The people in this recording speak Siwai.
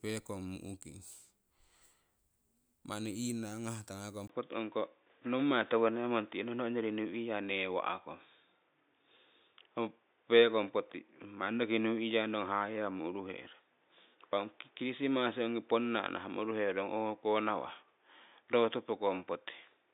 pekong muhking manni inangah tangakong ongko nommai toku neumong tinohno ongyori niu year newakong ho peekong poti manni rokii niu year ngong haye wamo uruhe rong. Ong chrisimasi ongi ponna nahamo uruherong o'ko nawa' rotu pokong poti